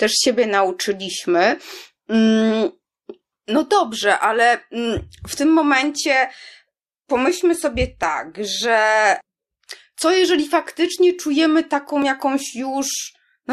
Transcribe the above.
też siebie nauczyliśmy. Mm, no dobrze, ale mm, w tym momencie pomyślmy sobie tak, że co jeżeli faktycznie czujemy taką jakąś już, no